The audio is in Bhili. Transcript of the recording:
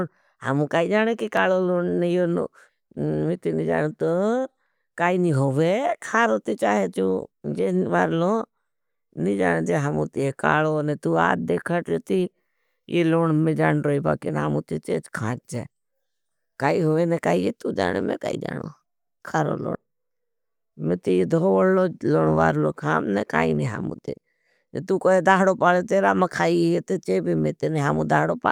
हम का जाइने की काड़ो लोन ये नो। मिटी नी जानो तो कायी ना होवे खरतो चाहे जो जेईन वारलो नी जाने ते हमुते के काड़ो उने तो आज देखत होती। ये लोन वाके नाम होती चे खाइत जे। काये होवे ना का ये तो ये जाड़े मे काये जाड़ो खाड़ो लोन । मैं तो यह धोगड लोन काये नहीं मु ते। तू कोहे दाहड़ो पड़े तेरा मखाई ते चे मेती हमायू दहाड़े पाल